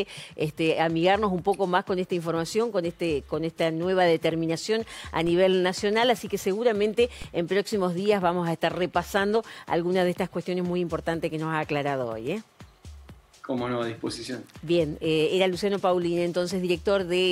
este, amigarnos un poco más con esta información, con, este, con esta nueva determinación a nivel nacional, así que seguramente en próximos días vamos a estar repasando algunas de estas cuestiones muy importantes que nos aclarado hoy. ¿eh? Como no, disposición. Bien, eh, era Luciano Paulín, entonces director del